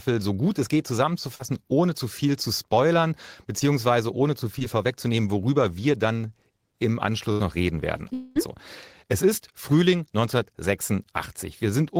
so gut es geht zusammenzufassen, ohne zu viel zu spoilern, beziehungsweise ohne zu viel vorwegzunehmen, worüber wir dann im Anschluss noch reden werden. Mhm. Also, es ist Frühling 1986. Wir sind